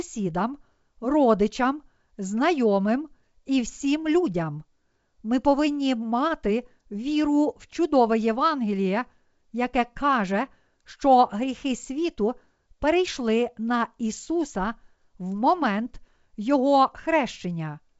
сусідам, родичам, знайомим і всім людям. Ми повинні мати віру в чудове Євангеліє, яке каже, що гріхи світу перейшли на Ісуса в момент Його хрещення.